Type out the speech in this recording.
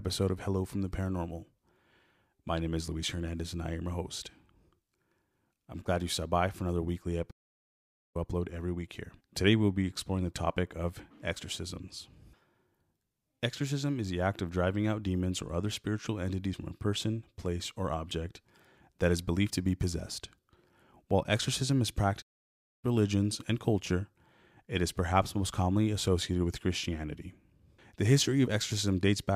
episode of Hello from the Paranormal. My name is Luis Hernandez, and I am your host. I'm glad you stopped by for another weekly episode. upload every week here. Today, we'll be exploring the topic of exorcisms. Exorcism is the act of driving out demons or other spiritual entities from a person, place, or object that is believed to be possessed. While exorcism is practiced religions and culture, it is perhaps most commonly associated with Christianity. The history of exorcism dates back